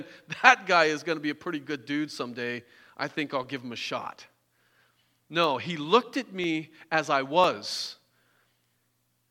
that guy is going to be a pretty good dude someday. I think I'll give him a shot. No, he looked at me as I was